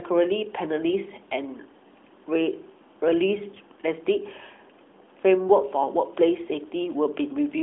and ray framework for workplace safety were being reviewed